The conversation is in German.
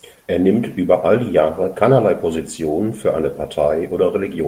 Er nimmt über all die Jahre keinerlei Position für eine Partei oder Religion